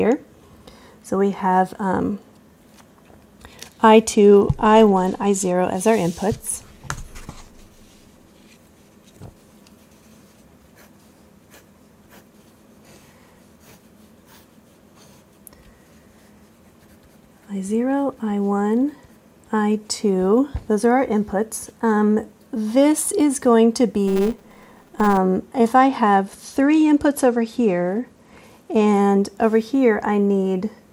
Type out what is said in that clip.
So we have um, I2, I1, I0 as our inputs. I0, I1, I2. Those are our inputs. Um, this is going to be, um, if I have three inputs over here, and over here I need